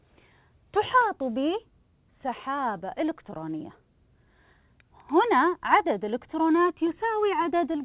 تحاط بسحابة إلكترونية هنا عدد الإلكترونات يساوي عدد